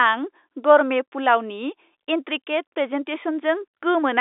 आं गरमे पुलावनि इन्ट्रिकेट प्रेजेनटेसनजों गोमोनाय